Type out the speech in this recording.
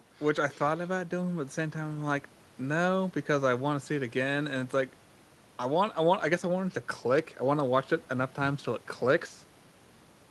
Which I thought about doing, but at the same time, I'm like, no, because I want to see it again, and it's like, I want, I want, I guess I want it to click. I want to watch it enough times till it clicks.